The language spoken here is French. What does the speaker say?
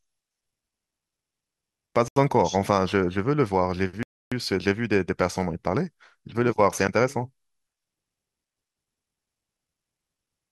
Pas encore. Enfin, je, je veux le voir. J'ai vu, ce- j'ai vu des, des personnes m'en parler. Je veux le voir. C'est intéressant.